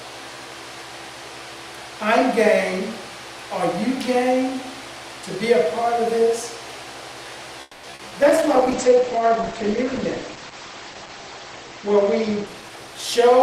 I'm game. Are you game to be a part of this? That's why we take part in communion, where we show